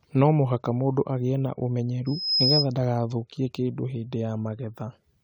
No mũhaka mũndũ agĩe na ũmenyeru nĩ getha ndagathũũkie kĩndũ hĩndĩ ya magetha.